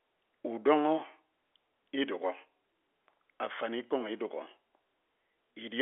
udoño idukho afan ikọñ idukho idiok